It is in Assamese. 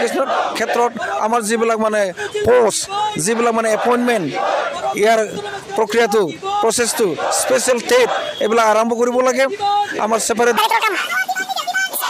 এডুকেশ্যনৰ ক্ষেত্ৰত আমাৰ যিবিলাক মানে পষ্ট যিবিলাক মানে এপইণ্টমেণ্ট ইয়াৰ প্ৰক্ৰিয়াটো প্রসেসটো স্পেচিয়েল টেপ এইবিলাক আৰম্ভ কৰিব লাগে আমাৰ সেপারেট দাৰিদ্ৰৰ কাম